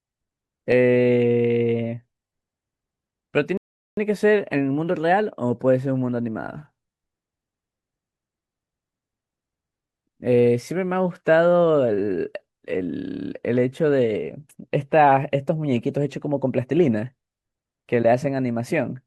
Eh, ¿pero tiene que ser en el mundo real o puede ser un mundo animado? Eh, siempre me ha gustado el, el- el hecho de estas estos muñequitos hechos como con plastilina, que le hacen animación.